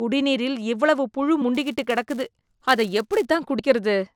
குடிநீரில் இவ்வளவு புழு முண்டி கிட்டு கிடக்குது ,அதை எப்படி தான் குடிக்கிறது?